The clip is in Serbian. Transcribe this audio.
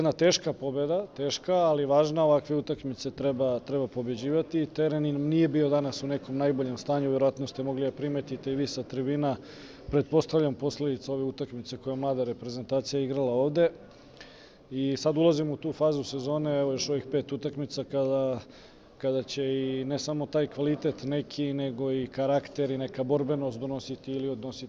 jedna teška pobeda, teška, ali važna, ovakve utakmice treba, treba pobeđivati. Teren im nije bio danas u nekom najboljem stanju, vjerojatno ste mogli da primetite i vi sa tribina, pretpostavljam posledica ove utakmice koja je mlada reprezentacija igrala ovde. I sad ulazimo u tu fazu sezone, evo još ovih pet utakmica kada kada će i ne samo taj kvalitet neki, nego i karakter i neka borbenost donositi ili odnositi